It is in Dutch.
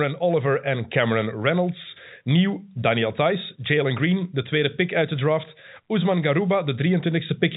Oliver en Cameron Reynolds. Nieuw, Daniel Thijs, Jalen Green, de tweede pick uit de draft. Usman Garuba, de 23e pick,